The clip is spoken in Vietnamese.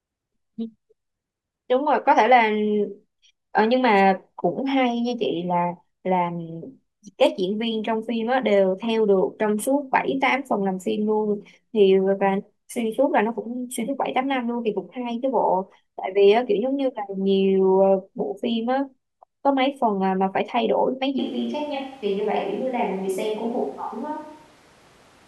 Ừ, đúng rồi có thể là Ờ, nhưng mà cũng hay như chị là là các diễn viên trong phim á đều theo được trong suốt 7 8 phần làm phim luôn thì và xuyên suốt là nó cũng xuyên suốt 7 8 năm luôn thì cũng hay chứ bộ tại vì á, kiểu giống như là nhiều ờ, bộ phim á có mấy phần à, mà phải thay đổi mấy diễn viên khác nhau thì như vậy kiểu như làm người xem cũng hụt hẫng á